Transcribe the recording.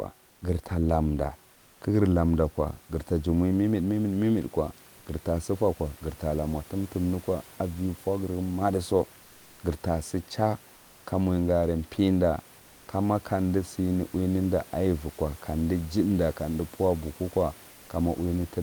gir ta lamdan giir ta jumi mimit mit ko gir ta si far ko, gir tala mo tum tumne ko, avi furgirghu ma diso gir ta si chaih ka muyga are peida ka ma kach sine uwine ɗa ayevi ko kamdi jidda kamdi pure bokukwa kama uwyene da tita